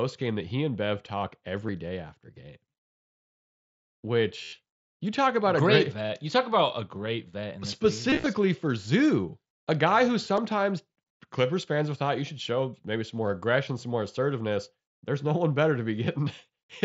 post game that he and Bev talk every day after game, which you talk about a great, great vet. You talk about a great vet. specifically for Zoo, a guy who sometimes Clippers fans have thought you should show maybe some more aggression, some more assertiveness. There's no one better to be getting